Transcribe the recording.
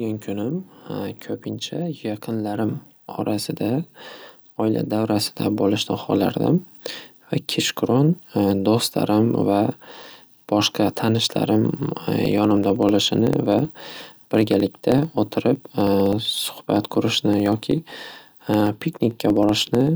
kunim ko'pincha yaqinlarim orasida, oila davrasida bo'lishni xohlardim va kechqurun do'stlarim va boshqa tanishlarim yonimda bo'lishini va birgalikda o'tirib suhbat qurishni yoki piknikga borishni